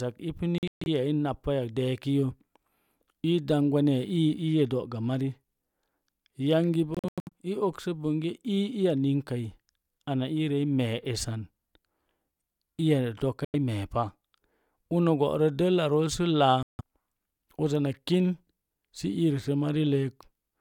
esak ipuni iya i nau paiyak deekiyə ii dangwannia iyi iyi do'gamari yangi booi okso bonge ii iyaninkai ana iirə i mee essan iya dokai meepa uno go'rə dəllarol sə laa uza kin sə iirəsə mari leek